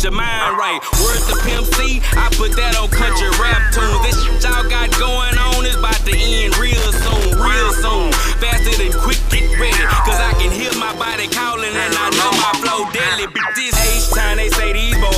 your mind right. Word the Pimp C, I put that on country rap tune. This shit y'all got going on is about to end real soon, real soon. Faster than quick, get ready. Cause I can hear my body calling and I know my flow deadly. Bitch, this H time they say these boys